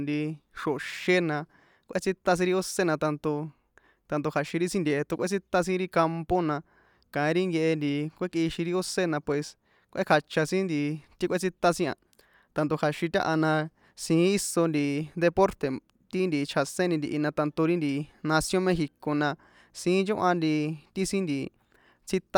nti xro̱xé na kꞌuétsitan sin ri ósé na tanto tanto kja̱xin ri sin nteṭo̱ kꞌuétsintan sin ri campo na kaín ri nkehe nti kuékꞌixin ri ósé na pues kꞌuékjacha sin nti ti kꞌuétsitan sin a tanto kja̱xin taha na siín íso deporte̱ ti nti chjaséni ntihi na tanto ri nación mexico na siín nchóhña nti ti sin nti tsítan